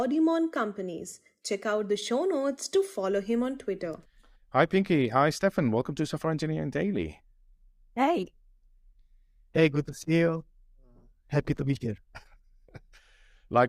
Mon Companys. Check out the show notes to follow him on Twitter. Hi, Pinky. Hi, Stefan. Welcome to Software Engineering Daily. Hey. Hey, good to see you. Happy to be here.